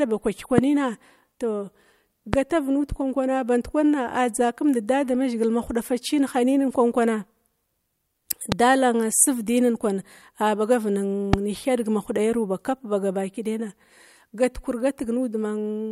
adaba kwaky kwanina gatav nud kwan-kwana band kwa dzakimdit damazhigil ma huda facina dala sivdina kwan abagabv thadig badum ma huda yarwa ba kap bagakida ya gatkur gatig nud kwan